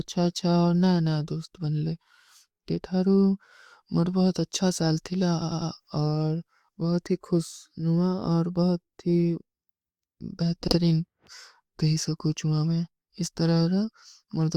ଅଚ୍ଛା ଅଚ୍ଛା ଔର ନାନା ଦୋସ୍ତ ବନ ଲେ ତେ ଥାରୂ ମୁର ବହୁତ ଅଚ୍ଛା ସାଲ ଥିଲା ଔର ବହୁତୀ ଖୁସନୁମା ଔର ବହୁତୀ ବୈତରିନ କହୀ ସକୂଚୁମା ମେଂ ଇସ ତରହରା